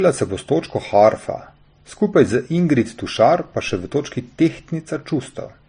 se bo s točko Harfa, skupaj z Ingrid Tušar pa še v točki Tehtnica čustev.